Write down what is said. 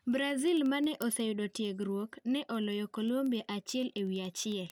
Brazil, ma ne oseyudo tiegruok, ne oloyo Colombia 1 - 1.